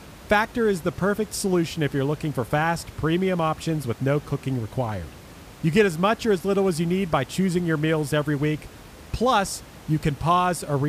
Factor is the perfect solution if you're looking for fast, premium options with no cooking required. You get as much or as little as you need by choosing your meals every week. Plus, you can pause or